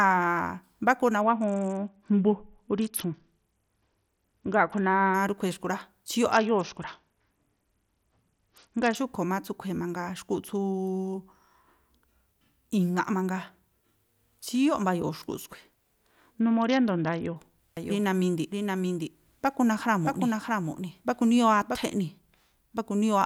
ngáa̱a̱a̱ mbáku nawájuuuun jmbu rí tsu̱wu̱u̱n, ngáa̱ a̱ꞌkhui̱ n ríꞌkhui̱ xkui̱ rá, tsíyóꞌ áyóo̱ xkui̱ rá. Ngáa̱ xúꞌkhui̱ má tsúꞌkhui̱ mangaa, xkúꞌ tsúúú i̱ŋa̱ꞌ mangaa, tsíyóꞌ mba̱yo̱o̱ xkúꞌ skui̱. Numuu riándo̱o nda̱yo̱o̱ rí namindi̱ꞌ, mbáku najrámu̱ꞌ eꞌnii̱, mbáku jníyoo áthá eꞌnii̱, mbáku jníyoo